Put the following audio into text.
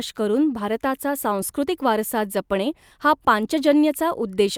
करून भारताचा सांस्कृतिक वारसा जपणे हा पाञ्चजन्यचा उद्देश